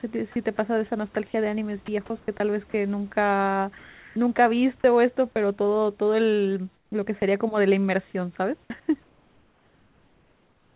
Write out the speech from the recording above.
sé te- si te pasa de esa nostalgia de animes viejos que tal vez que nunca, nunca viste o esto, pero todo, todo el lo que sería como de la inmersión, ¿sabes?